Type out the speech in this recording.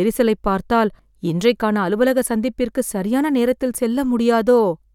நெரிசலைப் பார்த்தால் இன்றைக்கான அலுவலக சந்திப்பிற்கு, சரியான நேரத்தில் செல்ல முடியாதோ..